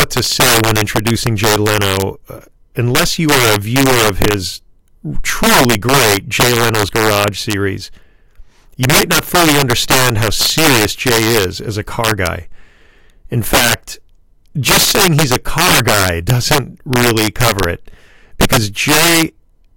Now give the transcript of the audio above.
to say when introducing Jay Leno, uh, unless you are a viewer of his truly great Jay Leno's Garage series. You might not fully understand how serious Jay is as a car guy. In fact, just saying he's a car guy doesn't really cover it because Jay